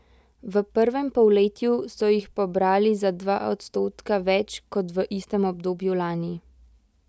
V prvem polletju so jih pobrali za dva odstotka več kot v istem obdobju lani.